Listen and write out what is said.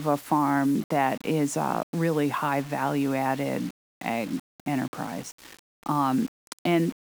a farm that is a really high value added ag enterprise, um, and